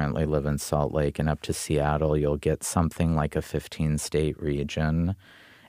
live in Salt Lake and up to Seattle, you'll get something like a 15 state region